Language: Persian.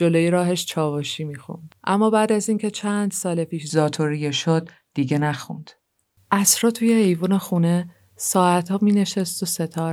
جلوی راهش چاوشی میخوند. اما بعد از اینکه چند سال پیش زاتوریه شد دیگه نخوند. اسرا توی ایوان خونه ساعتها می نشست و ستار